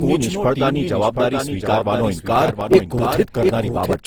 કોચનો ટીમની નિષ્ફળતાની જવાબદારી સ્વીકારવાનો ઈન્કાર એ ક્રોધિત કરનારી બાબત